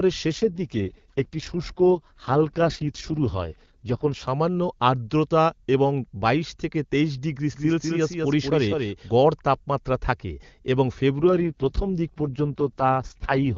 শেষের দিকে একটি শুষ্ক, হালকা শীত শুরু হয়, যখন সামান্য আর্দ্রতা এবং বাইশ তেইশ ডিগ্রি সেলসিয়াস পরিসরে গড় তাপমাত্রা থাকে এবং ফেব্রুয়ারির প্রথম দিক পর্যন্ত তা স্থায়ী